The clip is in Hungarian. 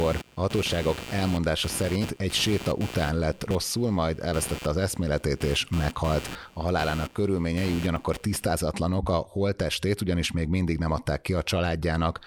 A hatóságok elmondása szerint egy séta után lett rosszul, majd elvesztette az eszméletét és meghalt. A halálának körülményei ugyanakkor tisztázatlanok, a holttestét ugyanis még mindig nem adták ki a családjának,